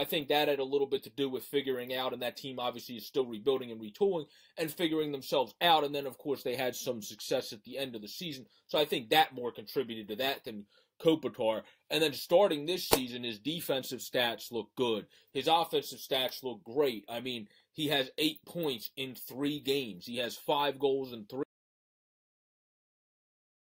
think that had a little bit to do with figuring out, and that team obviously is still rebuilding and retooling and figuring themselves out. And then, of course, they had some success at the end of the season. So I think that more contributed to that than Kopitar. And then starting this season, his defensive stats look good. His offensive stats look great. I mean, he has eight points in three games, he has five goals and three